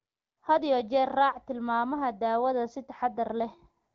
Had iyo jeer u raac tilmaamaha daawada si taxadar leh.